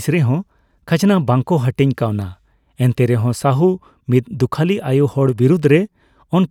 ᱨᱮᱦᱚᱸ ᱠᱷᱟᱡᱽᱱᱟ ᱵᱟᱝᱠᱚ ᱦᱟᱴᱤᱧ ᱠᱟᱣᱱᱟ, ᱮᱱᱛᱮᱨᱮᱦᱚᱸ ᱥᱟᱦᱩ ᱢᱤᱫ ᱫᱩᱠᱷᱟᱹᱞᱤ ᱟᱭᱳ ᱦᱚᱲ ᱵᱤᱨᱩᱫᱽ ᱨᱮ